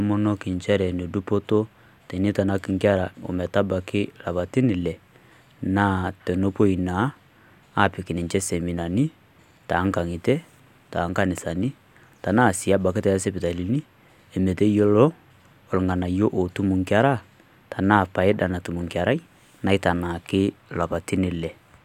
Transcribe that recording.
ntomonok inchere nedupoto teneitanak inkera ometabaki lapaitin ile, naa tenepuoi naa apik ninche seminani tongang'itie, tonkanisani, tenaa sii abaki tosipitalini, emeteyiolo olng'anayio ootum inkera tenaa paida naatum nkerai naitanaaki lapaitin ile.